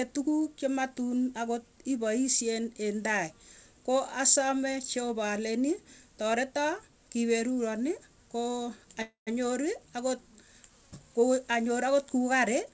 tukuk chematun akot ipaisyen en tai ko asame jehova alenii toretoo kiperuronii koo anyorr akot kuu kari